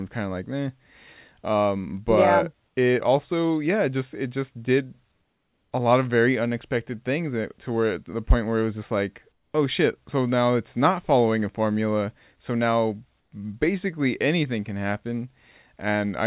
I'm kind of like, meh. Um, but yeah. it also, yeah, it just it just did a lot of very unexpected things eh, to where the point where it was just like, oh shit, so now it's not following a formula. So now basically anything can happen. And I,